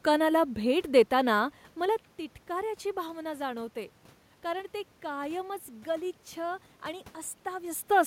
दुकानाला भेट देताना मला तिटकाऱ्याची भावना जाणवते, कारण ते कायमच गलिच्छ आणि अस्ताव्यस्त